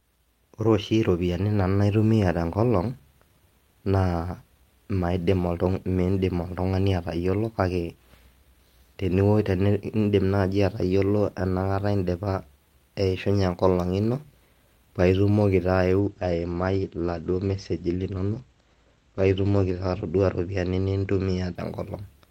Ore oshi ropiyiani nanu naitumia tenkolong', naa maidim oltung'ani midim oltung'ani atayiolo kake tenidim nai atayiolo enakata dipa eishunye enkolong' ino, paa itumoki taa ayeu aimai iladuo meseji linonok, paitumoki taa atodua iropiyiani nintumia tenkolong.